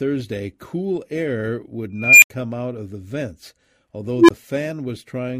Thursday, cool air would come out of the vents. Although the fan was trying